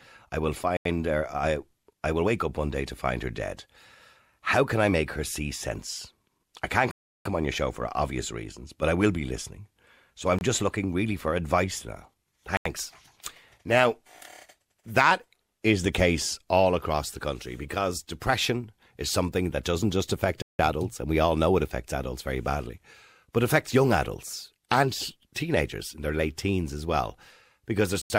I will find her I I will wake up one day to find her dead. How can I make her see sense? I can't come on your show for obvious reasons, but I will be listening. So I'm just looking really for advice now. Thanks. Now, that is the case all across the country because depression is something that doesn't just affect adults, and we all know it affects adults very badly, but affects young adults and teenagers in their late teens as well because they're